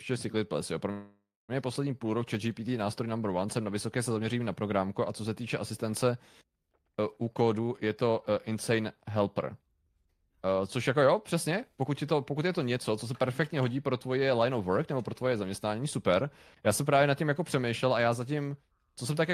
píše Cyclid Plus. Jo. Pro mě poslední půl rok ChatGPT nástroj number one, jsem na vysoké se zaměřím na programku a co se týče asistence eh, u kódu, je to uh, Insane Helper. Uh, což jako jo, přesně, pokud je, to, pokud je to něco, co se perfektně hodí pro tvoje line of work nebo pro tvoje zaměstnání, super. Já jsem právě nad tím jako přemýšlel a já zatím, co jsem tak